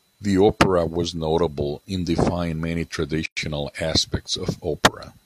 The opera was notable in defying many traditional aspects of opera.